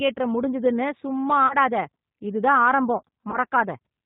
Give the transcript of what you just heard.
அரங்கேற்றம் முடிஞ்சதுன்னு சும்மா ஆடாத. இது தான் ஆரம்பம். மறக்காத